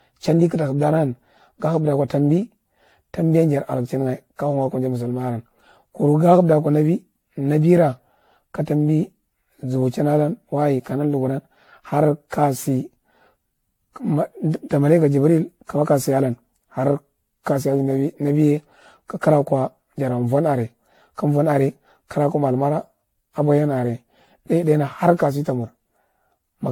chandi kagata hupdalan gata hudu aka tambi tambiyan jati alachinga ako ja musilumma avun kuru ga hupdi aka nabi nabira ka tambi yan subochin odan wahaye ka nan lukuram har kajasi ta mala ika jibril kasi alan har ka si aka mabi nabi ka kira kwa jura vom are, vom areye kira kwa mallum wa are tha thwane har ka si ta mur, ma